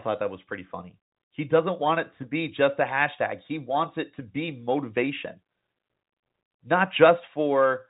thought that was pretty funny. He doesn't want it to be just a hashtag. He wants it to be motivation, not just for